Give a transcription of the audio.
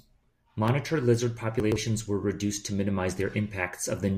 Monitor lizard populations were reduced to minimize their impacts of the